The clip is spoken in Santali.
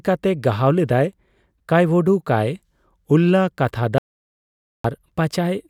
ᱞᱮᱠᱟᱛᱮ ᱜᱟᱦᱟᱣ ᱞᱮᱫᱟᱭ, ᱠᱟᱭᱣᱳᱲᱩ ᱠᱟᱭ, ᱩᱞᱞᱟ ᱠᱟᱛᱷᱟᱫᱟᱞ ᱟᱨ ᱯᱟᱪᱟᱭ